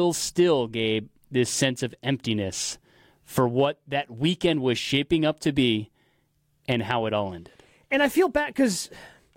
still, Gabe, this sense of emptiness for what that weekend was shaping up to be and how it all ended. And I feel bad because